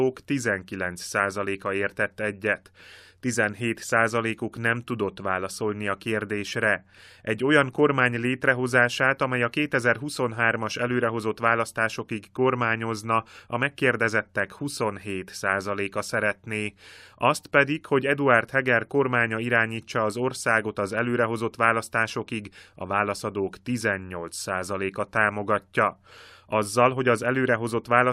19%-a értett egyet. 17%-uk nem tudott válaszolni a kérdésre. Egy olyan kormány létrehozását, amely a 2023-as előrehozott választásokig kormányozna, a megkérdezettek 27%-a szeretné. Azt pedig, hogy Eduard Heger kormánya irányítsa az országot az előrehozott választásokig, a válaszadók 18%-a támogatja azzal, hogy az előrehozott